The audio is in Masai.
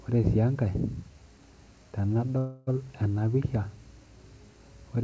ore enkae na tanadol enapisha ore